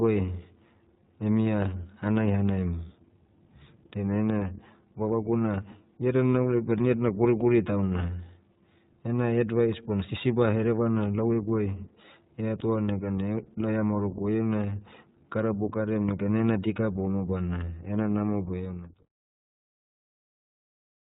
emia hanai hanaim. Dainai ena, vavagu na, ia dan naura badna iadna guriguri tauna. Ena advise bona sisiba herevana lau eguai, eatoa neganai e- lau ea maorogu oi una, kara bokaraiam negana ena dika beh unubana. Ena namo beh ouna, toh ea maorogu, sisiba na,